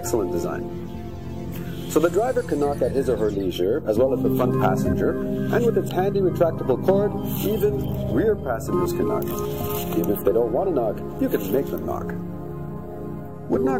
Excellent design. So the driver can knock at his or her leisure, as well as the front passenger, and with its handy retractable cord, even rear passengers can knock. Even if they don't want to knock, you can make them knock. Woodknock